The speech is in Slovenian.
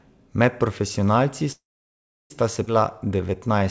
Med profesionalci sta se pomerila devetnajstkrat.